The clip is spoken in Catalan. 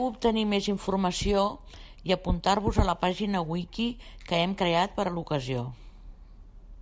obtenir més informació i apuntar-vos a la pàgina Wiki que hem creat per a l'ocasió.